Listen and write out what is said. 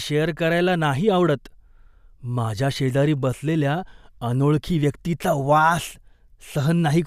share करायला नाही आवडत, माझ्या शेजारी बसलेल्या अनोळखी व्यक्तीचा वास सहन नाही